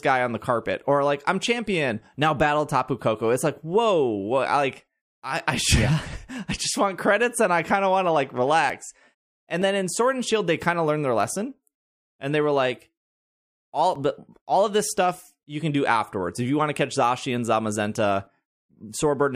guy on the carpet. Or like, I'm champion. Now battle Tapu Koko. It's like, whoa, I like I I, yeah. I just want credits and I kind of want to like relax. And then in Sword and Shield, they kind of learned their lesson, and they were like, all but all of this stuff you can do afterwards. If you want to catch Zacian and Zamazenta, Swordbird